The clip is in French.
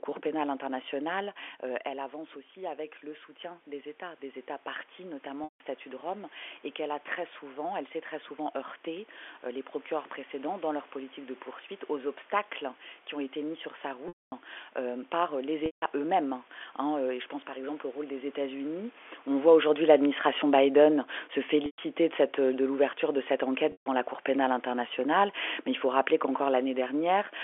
Cour pénale internationale, euh, elle avance aussi avec le soutien des États, des États partis notamment statut de Rome, et qu'elle a très souvent, elle s'est très souvent heurtée, euh, les procureurs précédents, dans leur politique de poursuite, aux obstacles qui ont été mis sur sa route par les États eux-mêmes. Hein. et je pense par exemple au rôle des États-Unis. On voit aujourd'hui l'administration Biden se féliciter de cette de de cette enquête devant la Cour pénale internationale. Mais il faut rappeler qu'encore l'année dernière,